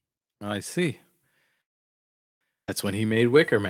I see. that's when he made Wicker